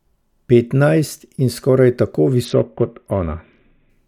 Petnajst in skoraj tako visok kot ona.